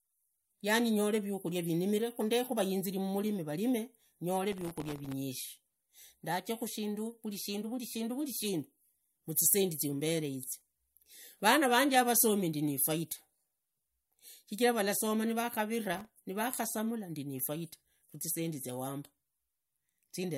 Yani nyorekhu vikhuria ndekhu vayinziri mamurimi varime nyole vikharia vinyishi ndaje vulishinda vulishinda vulishinda khusisendi ziumbere yizi vana vange rasomi niifaita shikhiraa vavasoma nivakhavivaa nivungola vakhasamala ndiri nifaita khuzisendi ziumbere yizi vana